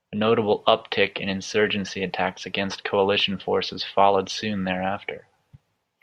A notable uptick in "insurgency" attacks against coalition forces followed soon thereafter.